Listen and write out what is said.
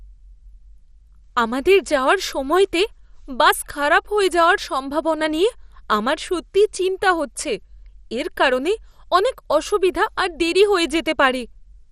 আমাদের যাওয়ার সময়তে বাস খারাপ হয়ে যাওয়ার সম্ভাবনা নিয়ে আমার সত্যি চিন্তা হচ্ছে, এর কারণে অনেক অসুবিধা আর দেরী হয়ে যেতে পারে!